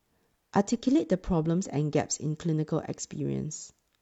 articulate the problems and gaps in clinical experience